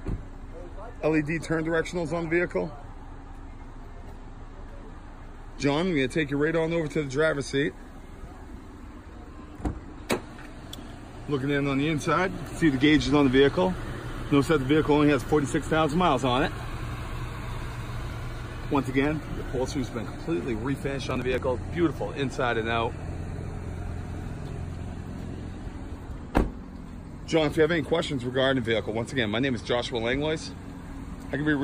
LED turn directionals on the vehicle. John, we're going to take you right on over to the driver's seat. Looking in on the inside, you can see the gauges on the vehicle. Notice that the vehicle only has 46,000 miles on it. Once again, the upholstery has been completely refinished on the vehicle. Beautiful inside and out. John, if you have any questions regarding the vehicle, once again, my name is Joshua Langlois. I can be